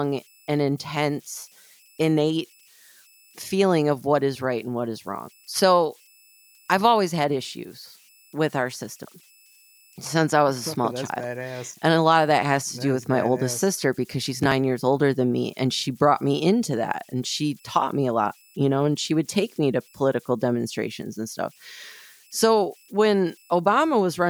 and intense, innate feeling of what is right and what is wrong. So, I've always had issues with our system since I was a small That's child. Badass. And a lot of that has to do with my badass. oldest sister because she's nine years older than me. And she brought me into that and she taught me a lot, you know, and she would take me to political demonstrations and stuff. So when Obama was running